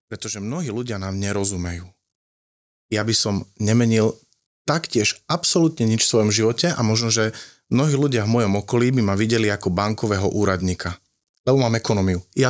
pretože mnohí ľudia nám nerozumejú. Ja by som nemenil taktiež absolútne nič v svojom živote a možno, že mnohí ľudia v mojom okolí by ma videli ako bankového úradníka, lebo mám ekonomiu. Ja